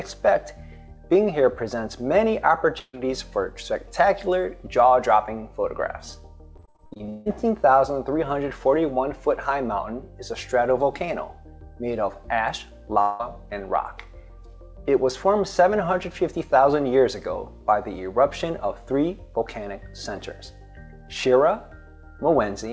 expect, being here presents many opportunities for spectacular, jaw-dropping photographs. The 19,341 foot high mountain is a stratovolcano made of ash, lava, and rock. It was formed 750,000 years ago by the eruption of three volcanic centers, Shira, Mawenzi,